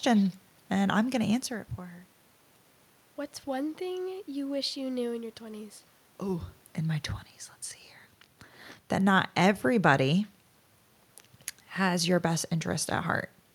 question, and I'm going to answer it for her. What's one thing you wish you knew in your 20s? Oh, in my 20s, let's see here. That not everybody has your best interest at heart,